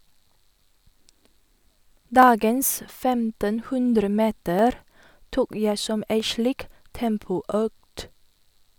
Dagens femtenhundremeter tok jeg som ei slik tempoøkt.